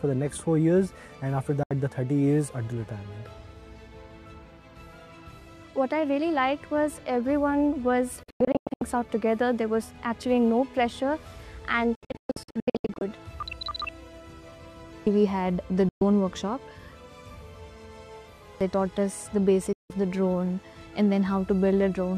for the next four years. And after that, the 30 years until retirement. What I really liked was everyone was figuring things out together. There was actually no pressure and it was really good. We had the drone workshop. They taught us the basics of the drone and then how to build a drone,